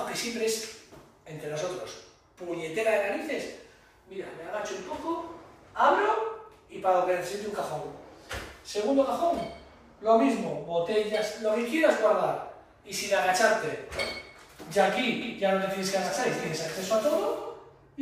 que siempre es entre nosotros, puñetera de narices. Mira, me agacho un poco, abro y para lo que necesite un cajón. Segundo cajón, lo mismo, botellas, lo que quieras guardar y sin agacharte. Ya aquí ya no te tienes que agachar y tienes acceso a todo y